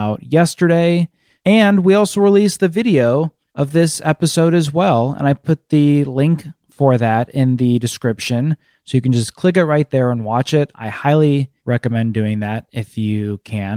out yesterday, and we also released the video of this episode as well. And I put the link for that in the description. So you can just click it right there and watch it. I highly recommend doing that if you can.